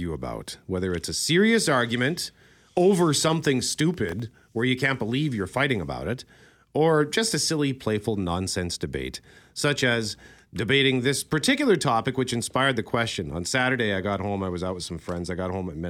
about, whether it's a serious argument over something stupid where you can't believe you're fighting about it, or just a silly, playful nonsense debate, such as debating this particular topic which inspired the question. On Saturday, I got home, I was out with some friends. I got home at